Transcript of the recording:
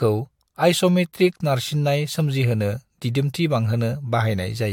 isometric नारसिननाय सोमजिहोनो दिदोमथि बांहोनो बाहायनाय